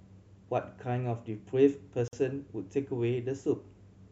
what kind of depraved person would take away the soup